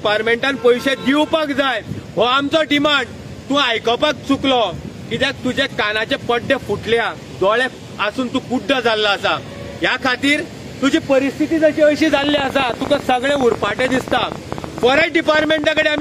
डिपार्टमेंटान पैसे दिवपाक जाय हो आमचो डिमांड तू आयकपाक चुकलो कित्याक तुजे कानाचे पड्डे फुटल्या दोळे आसून तू कुड्ड जाल्लो आसा ह्या खातीर तुझी परिस्थिती जशी अशी झाली आसा तुका सगळे उरपाटे दिसता फॉरेस्ट डिपार्टमेंटा आम्ही